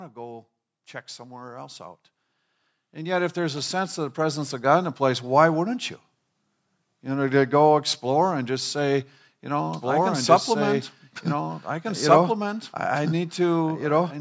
to go check somewhere else out? And yet, if there's a sense of the presence of God in a place, why wouldn't you? You know, to go explore and just say, you know, I can supplement. you know, I, need to I